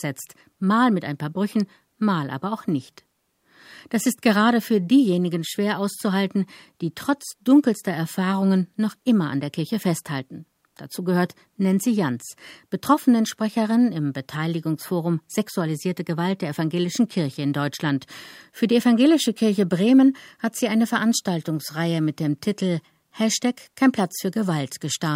mal mit ein paar Brüchen, mal aber auch nicht. Das ist gerade für diejenigen schwer auszuhalten, die trotz dunkelster Erfahrungen noch immer an der Kirche festhalten. Dazu gehört Nancy Janz, betroffenen Sprecherin im Beteiligungsforum Sexualisierte Gewalt der Evangelischen Kirche in Deutschland. Für die Evangelische Kirche Bremen hat sie eine Veranstaltungsreihe mit dem Titel Hashtag Kein Platz für Gewalt gestartet.